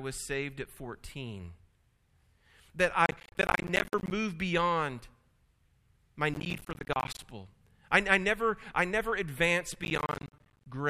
was saved at 14. That I, that I never move beyond my need for the gospel. I, I, never, I never advance beyond